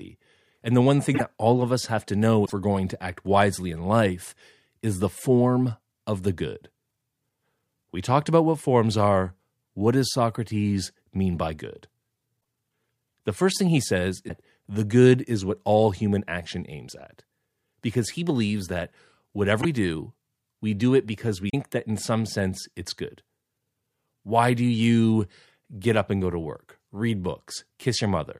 and the one thing that all of us have to know we're going to act wisely in life, is the form of the good. We talked about what forms are. What does Socrates mean by good? The first thing he says that the good is what all human action aims at, because he believes that whatever we do, we do it because we think that in some sense it's good. Why do you get up and go to work? read books, kiss your mother.